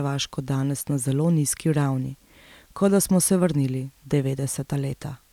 Hrvaško danes na zelo nizki ravni, kot da smo se vrnili v devetdeseta leta.